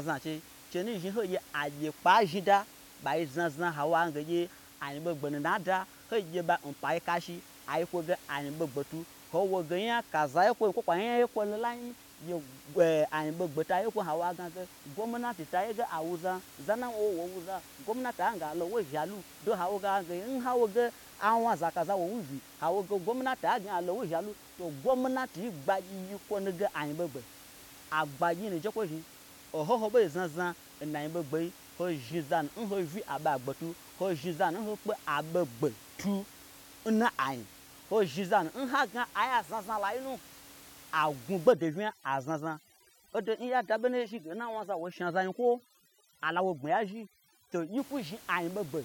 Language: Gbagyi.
nchei chenu zhni hoi gye ge agyekpea'zhni daɓai znazna hawo ai gnage anyi gbogbe nu na da hoi gyeɓa n pai kashi aiyikwo ge anyi ɓo gbetu hoi woge nya kaza kwo kwa nyaye n kwo lolai nyi gye anyi ɓogbe taye kwom hawo aignage gye gwomnati taye ge awuzam. zana wnawo woi wuza gwomnati gnage alo nwoi n zhalu doho hawo ange nhawoge awna za kaza wo wyi vyi hawo ge gwomnati gnage alo nwoi n zhalu to gwomnati yi gbagyi yi kwo nuge anyiɓogbe agbagyi yinu jekwo zhni oho nho ɓei znazna nna ɓogbei hozhni zanu n ho vyi aɓo'agbetu, ho zhni zanu nho kpe aɓogbetu nna anyi ho zhni zanu n ha gna aye aznazna lai nu agnwugbodo vnya aznazna. Odo n ya daɓo nai n zhi ge nna wnaza woi shnazanyikwo alawo gbminhya n zhi to yi kwu zhi anyi ɓogbe